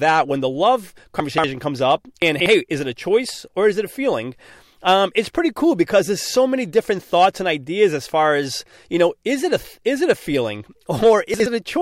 that, when the love conversation comes up, and hey, is it a choice or is it a feeling? um, it's pretty cool because there's so many different thoughts and ideas as far as you know is it a is it a feeling or is it a choice